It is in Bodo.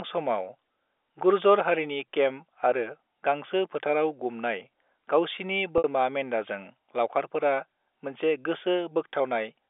समाव, गुर्जर हारिनि केम्प आरो गांसो फोथाराव गुमनाय गावसिनि बोरमा मेन्दाजों लावखारफोरा मोनसे गोसो बोखथाबनाय